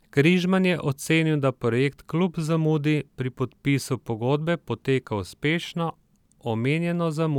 Križman je ocenil, da projekt kljub zamudi pri podpisu pogodbe poteka uspešno, omenjeno zamudo